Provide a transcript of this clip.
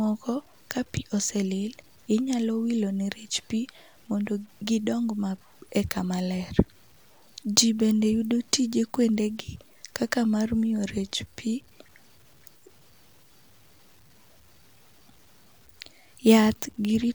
moko, kapi osee lil, inyalo wilo ne rech pii mondo gidong e kama ler. Ji bende yudo tije kuondegi kaka mar miyo rech pii , pause yath girito